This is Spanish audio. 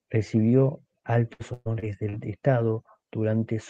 Recibió altos honores del estado durante su